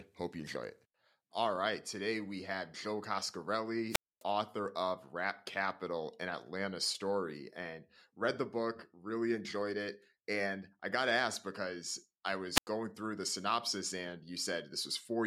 Hope you enjoy it. All right, today we have Joe Coscarelli, author of Rap Capital and Atlanta Story, and read the book, really enjoyed it. And I got to ask because I was going through the synopsis and you said this was four